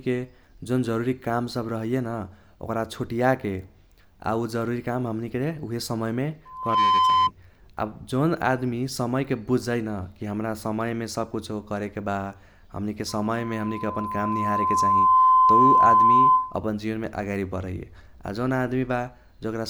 जोन जरुरी काम सब रहैये न ओक्रा छुटीयाके ,आ ऊ जरुरी काम हमनिके उहे समयमे करलेके चाही । आब जौन आदमी समयके बुझजाई न की हम्रा समयमे सब कुछों करेके बा, हमनिके समयमे हमनीके अपन काम निहारेके चाही त ऊ आदमी अपन जीवन मे अगाडि बढ़ैये। आ जोन आदमी बा जेक्रा